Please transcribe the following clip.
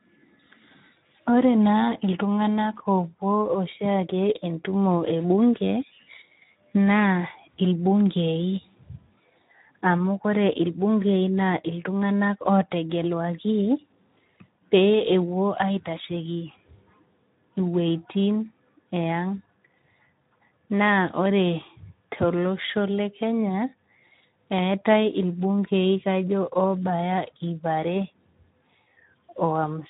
Ore naa iltunganak oopuo oshiake entumo ebunge naa ilbungei, amu kore ilbungei naa iltunganak otegeluaki pee epuo aiatasheki wuejitin esng',naa ore te losho le Kenya eatae ilbungei kajo oobaya iip are o